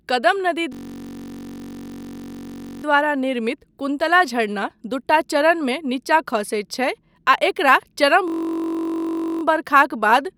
कदम नदी द्वारा निर्मित कुन्तला झरना दूटा चरणमे नीचा खसैत छै आ एकरा चरम बरखाक बाद